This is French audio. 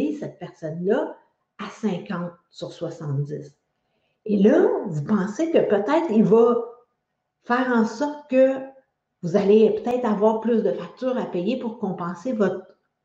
cette personne-là, à 50 sur 70. Et là, vous pensez que peut-être il va faire en sorte que vous allez peut-être avoir plus de factures à payer pour compenser votre